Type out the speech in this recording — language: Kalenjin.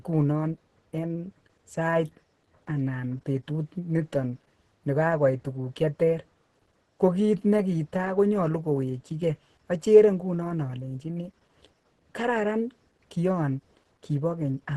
ing'unon en sait anan betunoton nikakoit tukuk cheter, ko kiit nekitaa konyolu kowekyike, ochere ng'unon olenchini kararan kion Kibo keny